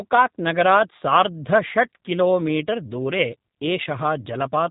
गोकाक् नगरात् सार्धषट्किलोमीटर्दूरे एषः जलपातः